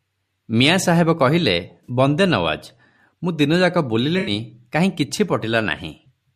ମିଆଁ ସାହେବ କହିଲେ --"ବନ୍ଦେ ନୱାଜ, ମୁଁ ଦିନଯାକ ବୁଲିଲାଣି, କାହିଁ କିଛି ପଟିଲା ନାହିଁ ।